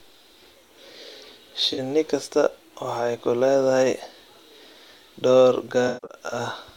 Shinni kastaa waxay ku leedahay door gaar ah